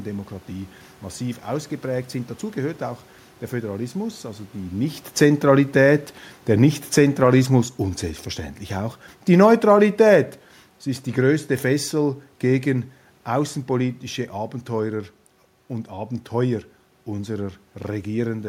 Demokratie massiv ausgeprägt sind. Dazu gehört auch der Föderalismus, also die Nichtzentralität, der Nichtzentralismus und selbstverständlich auch die Neutralität. Das ist die größte Fessel gegen außenpolitische Abenteurer und Abenteuer unserer Regierenden.